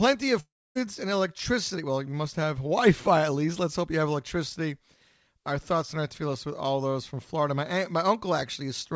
plenty of fluids and electricity. Well, you must have Wi-Fi at least. Let's hope you have electricity our thoughts and our tefillos with all those from Florida. My aunt, my uncle actually is